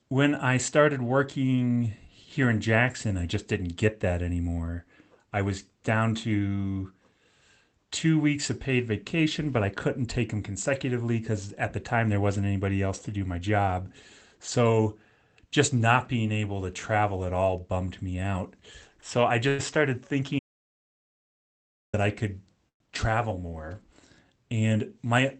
when I started working here in Jackson, I just didn't get that anymore. I was down to two weeks of paid vacation, but I couldn't take them consecutively because at the time there wasn't anybody else to do my job. So just not being able to travel at all bummed me out. So I just started thinking that I could travel more. And my